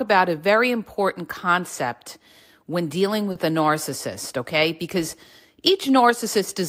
about a very important concept when dealing with a narcissist, okay? Because each narcissist is